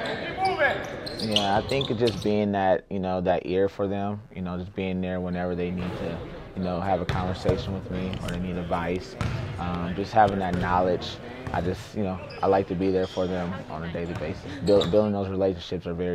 Yeah, I think just being that, you know, that ear for them, you know, just being there whenever they need to you know, have a conversation with me or they need advice. Um, just having that knowledge, I just, you know, I like to be there for them on a daily basis. Build, building those relationships are very